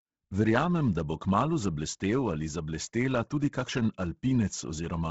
Verjamem, da bo kmalu zablestel ali zablestela tudi kakšen alpinec oziroma